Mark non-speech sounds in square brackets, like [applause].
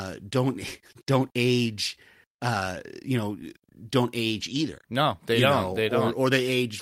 uh, don't [laughs] don't age. Uh, you know, don't age either. No, they don't. Know, they don't. Or, or, they age